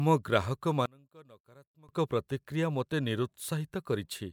ଆମ ଗ୍ରାହକମାନଙ୍କ ନକାରାତ୍ମକ ପ୍ରତିକ୍ରିୟା ମୋତେ ନିରୁତ୍ସାହିତ କରିଛି।